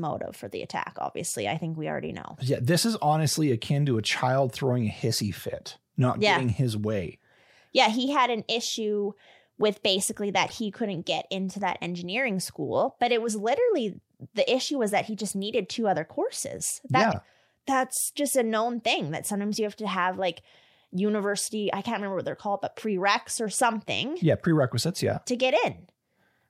motive for the attack, obviously. I think we already know. Yeah, this is honestly akin to a child throwing a hissy fit, not yeah. getting his way. Yeah, he had an issue with basically that he couldn't get into that engineering school, but it was literally the issue was that he just needed two other courses. That, yeah. That's just a known thing that sometimes you have to have like university, I can't remember what they're called, but prereqs or something. Yeah, prerequisites, yeah. To get in